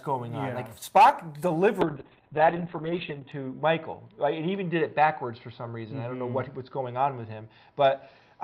going on. Yeah. Like Spock delivered that information to Michael, Like And even did it backwards for some reason. Mm -hmm. I don't know what mm-hmm. what's going on with him, but.